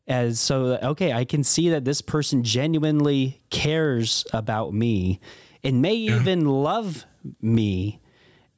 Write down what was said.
as so. okay, I can see that this person genuinely cares about me, and may yeah. even love me,